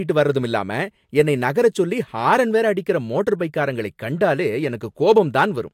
ஓட்டிட்டு வர்றதுமில்லாம என்னை நகர சொல்லி ஹாரன் வேற அடிக்கற மோட்டர்பைக்காரங்களைக் கண்டாலே எனக்கு கோபம்தான் வரும்.